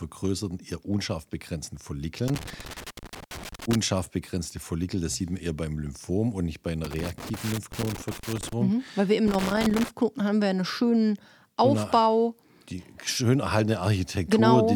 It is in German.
vergrößerten, eher unscharf begrenzten Follikeln. Unscharf begrenzte Follikel, das sieht man eher beim Lymphom und nicht bei einer reaktiven Lymphknotenvergrößerung. Mhm, weil wir im normalen Lymphknoten haben wir einen schönen Aufbau. Na, die schön erhaltene Architektur, genau. die